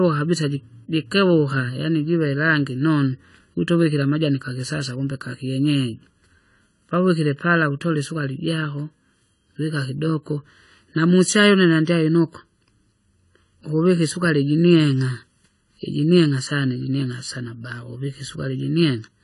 kabisa jik- jikivuka yaani jive rangi nonu wito uvikile kakisasa kumbe kakienyeji, pauvikile pala utole isukali jako, uvika kidoko, namusyai une nendyai inoko, ukuvika isukari jinieng'a, ijinieng'a sana ijinieng'a sana bauvika isukari jinieng'a,